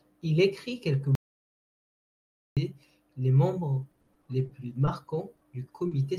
Il écrit quelques les membres les plus marquants du comité